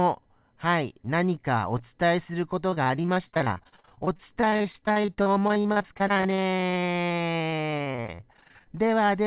も、はい、何かお伝えすることがありましたら、お伝えしたいと思いますからね。ではで